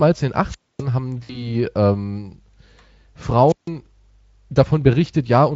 Damals in den 80ern haben die ähm, Frauen davon berichtet, ja,